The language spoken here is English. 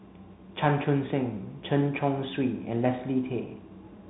Chan Chun Sing Chen Chong Swee and Leslie Tay